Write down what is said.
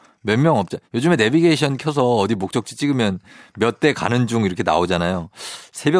몇명 없죠. 요즘에 내비게이션 켜서 어디 목적지 찍으면 몇 대 가는 중 이렇게 나오잖아요. 새벽